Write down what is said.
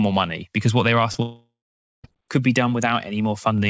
more money because what they were asked, what could be done without any more funding